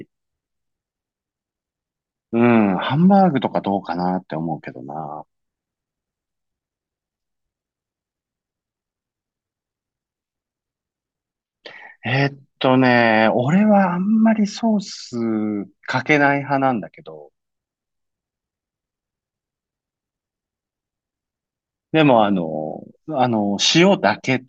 うん、ハンバーグとかどうかなって思うけどな。えーっとね、俺はあんまりソースかけない派なんだけど、でもあの、あの、塩だけ